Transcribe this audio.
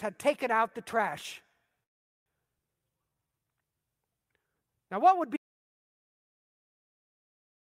had taken out the trash. Now, what would be